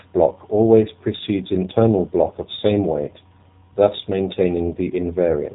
block always precedes internal block of same weight, thus maintaining the invariant.